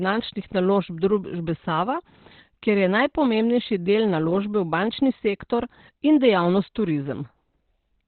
finančnih naložb družbe Sava, kjer je najpomembnejši del naložba v bančni sektor, in dejavnost Turizem.